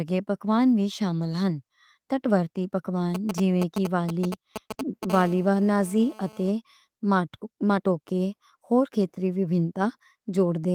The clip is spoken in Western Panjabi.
ورگے پکوان وکھرے ہن۔ ساحلی پکوان جاوے کی والی وا، نجی اور ماتوکے ہور خطے دے وکھرے